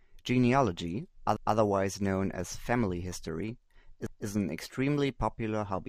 Genealogy, otherwise known as family history, is an extremely popular hobby